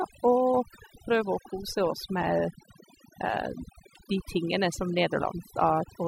og prøve å kose oss med de tingene som Nederland s har å